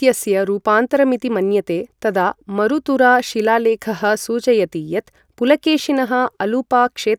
इत्यस्य रूपान्तरमिति मन्यते, तदा मरुतुरा शिलालेखः सूचयति यत् पुलकेशिनः अलूपा